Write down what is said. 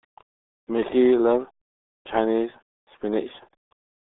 Missie loves Chinese Spinach